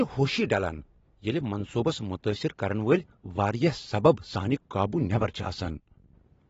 ہوشی ڈلان ییٚلہِ منصوبس متٲثر کرن وٲلۍ واریاہ سبب سانہ قابو نیبر چھِ آسان۔